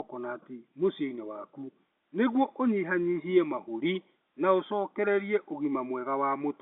kokonati mũciinĩ waku nĩguo ũnyihanyihie mahũri na ũcokererie ũgima mwega wa mũtwe.